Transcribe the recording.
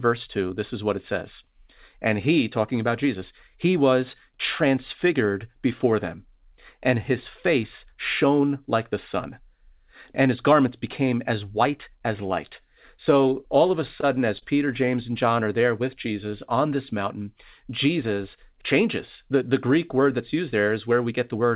verse 2, this is what it says. And he, talking about Jesus, he was transfigured before them, and his face shone like the sun, and his garments became as white as light. So, all of a sudden, as Peter, James, and John are there with Jesus on this mountain, Jesus changes. The, the Greek word that's used there is where we get the word